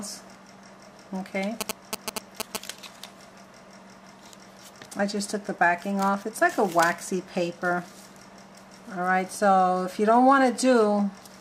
Okay. I just took the backing off. It's like a waxy paper. Alright, so if you don't want to do